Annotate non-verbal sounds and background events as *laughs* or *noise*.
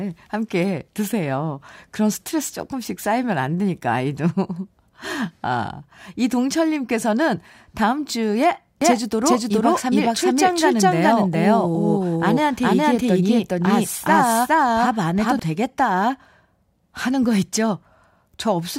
함께 드세요. 그런 스트레스 조금씩 쌓이면 안 되니까, 아이도. *laughs* 아, 이동철님께서는 다음 주에 제주도로 2박 3일 출장 가는데요. 오, 아내한테 얘기했더니, 아싸, 밥 안 해도 되겠다. 하는 거 있죠? 저